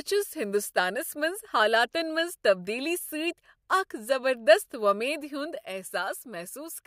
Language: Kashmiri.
چھس ہندوستانس منٛز حالاتن منٛز تبدیلی سۭتۍ اکھ زبردست وۄمید ہنٛد احساس محسوٗس